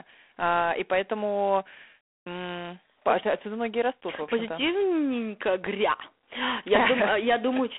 Э, и поэтому э, От, отсюда ноги растут, в Позитивненько гря. Я, дум, я думаю,